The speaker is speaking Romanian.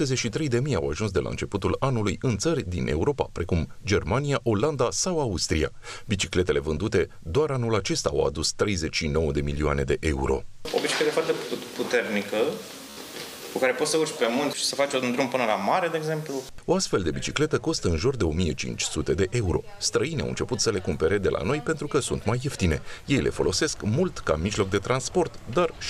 73.000 au ajuns de la începutul anului în țări din Europa, precum Germania, Olanda sau Austria. Bicicletele vândute doar anul acesta au adus 39 de milioane de euro. O bicicletă foarte puternică, cu care poți să urci pe munte și să faci un drum până la mare, de exemplu. O astfel de bicicletă costă în jur de 1500 de euro. Străinii au început să le cumpere de la noi pentru că sunt mai ieftine. Ei le folosesc mult ca mijloc de transport, dar și